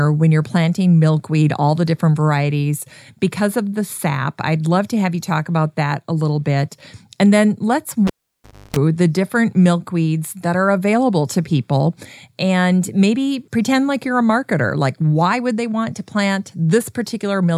when you're planting milkweed, all the different varieties, because of the sap. I'd love to have you talk about that a little bit. And then let's through the different milkweeds that are available to people and maybe pretend like you're a marketer. Like, why would they want to plant this particular